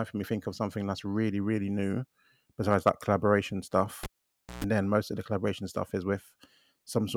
of me think of something that's really, really new. Besides that collaboration stuff, then, most of the collaboration stuff is with some sort